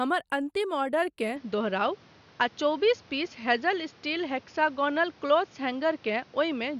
हमर अन्तिम ऑर्डरकेँ दोहराउ आ चौबीस piece hazel steel hexagonal clothes हैंगरकेँ ओहिमे